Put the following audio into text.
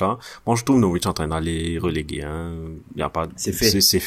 Moi, je trouve Norwich en train d'aller reléguer. Hein. Y a pas... C'est